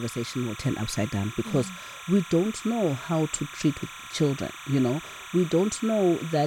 conversation will turn upside down because we don't know how to treat with children you know we don't know that